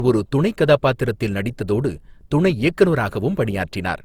ஒரு துணைக் கதாபாத்திரத்தில் நடித்ததோடு துணை இயக்குநராகவும் பணியாற்றினார்.